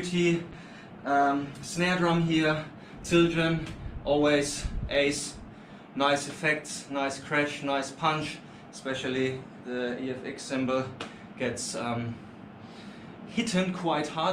Beauty, um, snare drum here, Zildjian, always ace, nice effects, nice crash, nice punch, especially the EFX cymbal gets um, hidden quite hard